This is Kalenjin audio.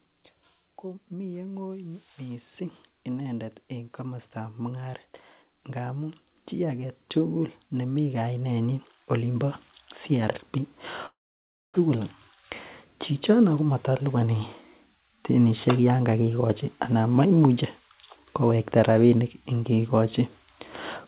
komii ye ng'oi missing inendet en komostab mung'aret ngamun chii aketugul nemii kainet nyin olin bo Credit Reference Bureau kole chichono komotoliponi denisiek yan kokikochi ana moimuche kowekta rapinik ngikochi